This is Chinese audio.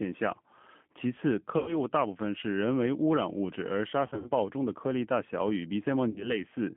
现象。其次，颗物大部分是人为污染物质，而沙尘暴中的颗粒大小与 PM 似，